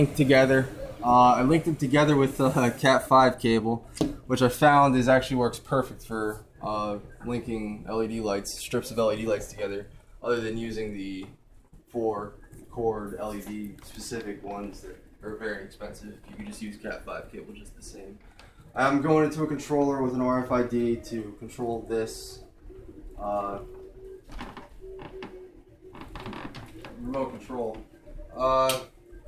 linked together. Uh, I linked them together with a Cat5 cable, which I found is actually works perfect for uh, linking LED lights, strips of LED lights together, other than using the four cord LED specific ones that are very expensive. You can just use Cat5 cable just the same. I'm going into a controller with an RFID to control this uh, remote control. Uh,